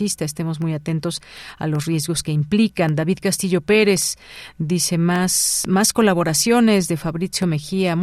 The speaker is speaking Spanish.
Estemos muy atentos a los riesgos que implican. David Castillo Pérez dice más, más colaboraciones de Fabricio Mejía.